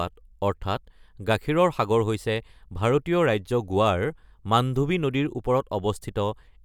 অৰ্থাৎ ‘গাখীৰৰ সাগৰ’ হৈছে ভাৰতীয় ৰাজ্য গোৱাৰ মাণ্ডোভি নদীৰ ওপৰত অৱস্থিত